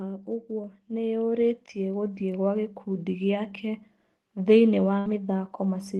ũguo nĩyũrĩtie gũthiĩ gwa gĩkundi gĩake thĩinĩĩ wa mithako